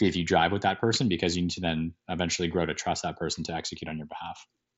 if you drive with that person because you need to then eventually grow to trust that person to execute on your behalf.